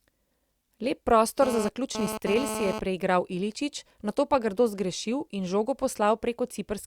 Lep prostor za zaključni strel si je preigral Iličić, nato pa grdo zgrešil in žogo poslal preko ciprskih